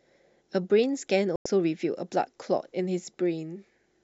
A brain scan also revealed A blood clot in his brain